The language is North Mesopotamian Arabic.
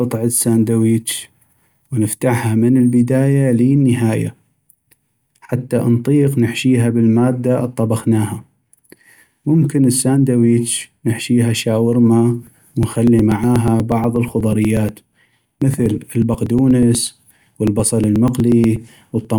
قطعة ساندويتش ونفتحها من البداية لي النهاية حتى انطيق نحشيها بالمادة الطبخناها، ممكن الساندويتش نحشيها شاورما ونخلي معاها بعض الخضريات مثل البقدونس والبصل المقلي